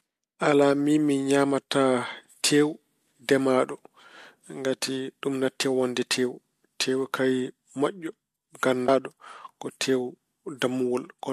Alaa, miin mi ñaamataa teewu demaaɗo. Ngati ɗum natti wonde teewu. Teewu kayi moƴƴo, ganndaaɗo ko teewu dammuwol. Kono